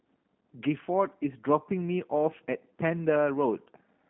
Gifford is dropping me off at Pender Road